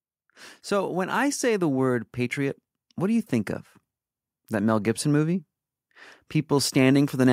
So, when I say the word patriot, what do you think of? That Mel Gibson movie? people standing for the